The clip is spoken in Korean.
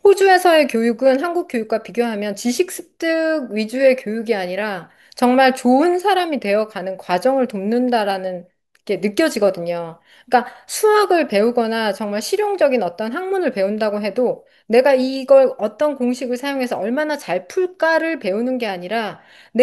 호주에서의 교육은 한국 교육과 비교하면 지식 습득 위주의 교육이 아니라 정말 좋은 사람이 되어가는 과정을 돕는다라는 게 느껴지거든요. 그러니까 수학을 배우거나 정말 실용적인 어떤 학문을 배운다고 해도 내가 이걸 어떤 공식을 사용해서 얼마나 잘 풀까를 배우는 게 아니라